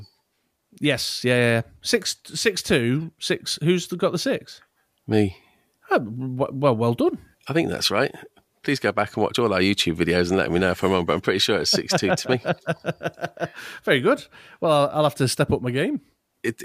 Yes, yeah, yeah. Six, six, two, six. Who's the, got the six? Me. Oh, well, well done. I think that's right. Please go back and watch all our YouTube videos and let me know if I'm wrong, but I'm pretty sure it's six two to me. Very good. Well, I'll have to step up my game. It,